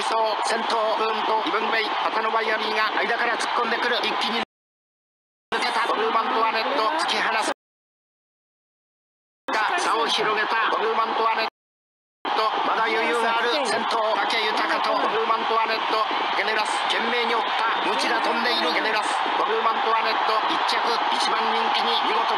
ト先頭ブーンとイブンベイパタバイアミーが間から突っ込んでくる一気に抜けたドルーマントワネット突き放すか差を広げたドルーマントワネットまだ余裕がある先頭武豊とドルーマントワネットゲネラス懸命に追った無知が飛んでいるゲネラスドルーマントワネット1着1番人気に見事